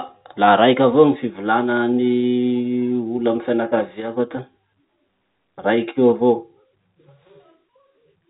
Ah! la raiky avao ny fivolanan'ny olo amy fianakaviako atoa. Raiky io avao.